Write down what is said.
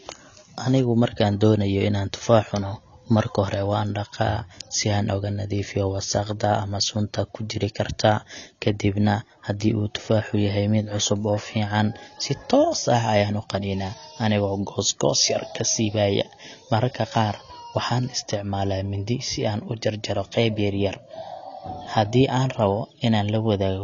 Anigu markaan doonayo inaan tufaax cuno, marka hore waan dhaqaa si aan uga nadiifiyo wasakhda ama sunta ku jiri karta. Kadibna, haddii uu tufaaxa yahay mid cusub oo fiican, si toos ah ayaan u qaniinaa anigoo googoos yar ka siibaya. Mararka qaar waxaan isticmaalaa mindi si aan u jarjaro qayb yar-yar, haddii aan rabbo inaan la wadaago